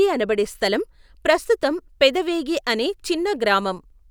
అనబడే స్థలం ప్రస్తుతం పెదవేగి అనే చిన్న గ్రామం.